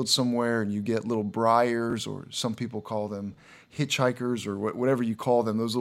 somewhere and you get little briars, or some people call them hitchhikers, or whatever you call them, those